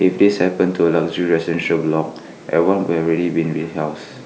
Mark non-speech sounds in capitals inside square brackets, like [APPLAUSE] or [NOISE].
if this happened to A luxury residential block [NOISE] everyone would already been rehoused